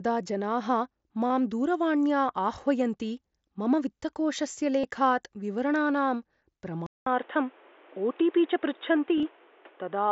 यदा जनाः माम् दूरवाण्या आह्वयन्ति मम वित्तकोषस्य लेखात् विवरणानां प्रमाणार्थम् ओटिपी च पृच्छन्ति तदा